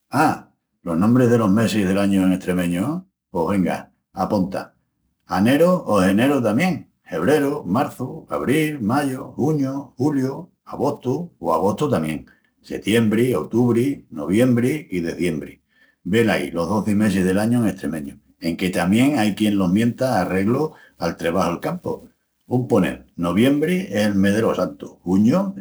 A, los nombris delos mesis del añu en estremeñu? Pos venga, aponta. Aneru, o jeneru tamién, hebreru, marçu, abril, mayu, juñu, juliu, abostu, o agostu tamién, setiembri, otubri, noviembri i deziembri. Velaí los dozi mesis del añu en estremeñu, enque tamién ai quien los mienta arreglu al trebaju'l campu. Un ponel, noviembri es el mes delos Santus, juñu es